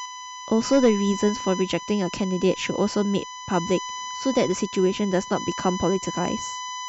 also the reasons for rejecting a candidate should also made public so that the situation does not become politicised